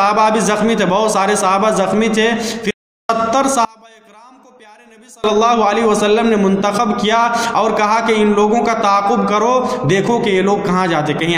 صحابہ بھی زخمی تھے بہت سارے صحابہ زخمی تھے پھر ستر صحابہ اکرام کو پیارے نبی صلی اللہ علیہ وسلم نے منتخب کیا اور کہا کہ ان لوگوں کا تعاقب کرو دیکھو کہ یہ لوگ کہاں جاتے کہیں